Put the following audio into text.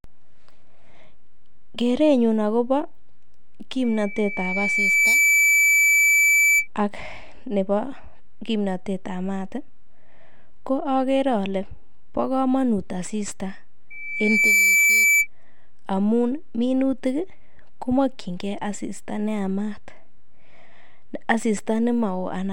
Kerenyun agobo kimnatet ab asista ak kimnatet ab mat ko agere ole bo komonut asista en temisiet amun minutik komokinge asista ne yamat asista ne mo woo anan